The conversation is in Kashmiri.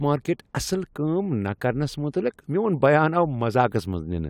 مارکیٹ اصل کٲم نہٕ کرنس متعلق میون بیان آو مزاقس منٛز ننہ۔